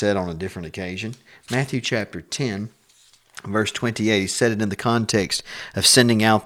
said on a different occasion Matthew chapter 10, Verse 28, he said it in the context of sending out